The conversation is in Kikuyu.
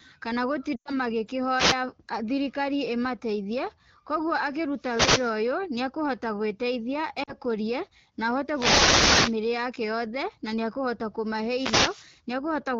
kana gũtinda magĩkĩhoya thirikari ĩmateithie, kogwo angĩruta wĩra ũyũ nĩekũhota gwĩteithia ekũrie na hote gũkũria bamĩrĩ yake yothe na nĩekũhote kũmahe irio, nĩekũhota